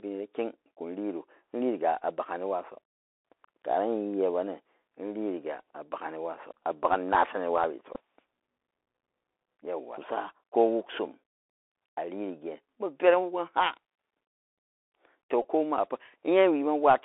nkun liro inliriga abagniwaso ka'en yebban-nan inliriga abagniwaso abagn-nosan iwaweso yauwa wuk-susa ko wuksum a'liri geen ma'veran wugan ha'an. To ko ma'pat, nye-wiima inwa